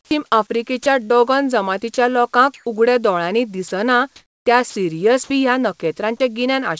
पश्चीम आफ्रिकेच्या डोगोन जमातीच्या लोकांक उगड्या दोळ्यांनी दिसना त्या सिरियस बी ह्या नखेत्राचें गिन्यान